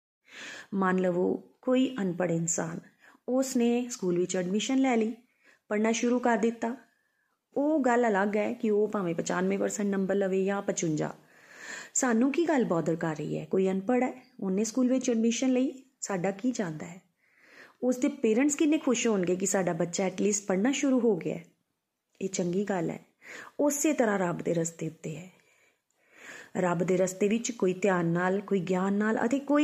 ਮੰਨ ਲਵੋ ਕੋਈ ਅਨਪੜ੍ਹ ਇਨਸਾਨ ਉਸ ਨੇ ਸਕੂਲ ਵਿੱਚ ਐਡਮਿਸ਼ਨ ਲੈ ਲਈ ਪੜਨਾ ਸ਼ੁਰੂ ਕਰ ਦਿੱਤਾ ਉਹ ਗੱਲ ਅਲੱਗ ਹੈ ਕਿ ਉਹ ਭਾਵੇਂ 95% ਨੰਬਰ ਲਵੇ ਜਾਂ 55 ਸਾਨੂੰ ਕੀ ਗੱਲ ਬੌਦਰ ਕਰ ਰਹੀ ਹੈ ਕੋਈ ਅਨਪੜ੍ਹ ਹੈ ਉਹਨੇ ਸਕੂਲ ਵਿੱਚ ਐਡਮਿਸ਼ਨ ਲਈ ਸਾਡਾ ਕੀ ਜਾਂਦਾ ਹੈ ਉਸ ਦੇ ਪੇਰੈਂਟਸ ਕਿੰਨੇ ਖੁਸ਼ ਹੋਣਗੇ ਕਿ ਸਾਡਾ ਬੱਚਾ ਐਟਲੀਸਟ ਪੜ੍ਹਨਾ ਸ਼ੁਰੂ ਹੋ ਗਿਆ ਹੈ ਇਹ ਚੰਗੀ ਗੱਲ ਹੈ ਉਸੇ ਤਰ੍ਹਾਂ ਰੱਬ ਦੇ ਰਸਤੇ ਉੱਤੇ ਹੈ ਰੱਬ ਦੇ ਰਸਤੇ ਵਿੱਚ ਕੋਈ ਧਿਆਨ ਨਾਲ ਕੋਈ ਗਿਆਨ ਨਾਲ ਅਤੇ ਕੋਈ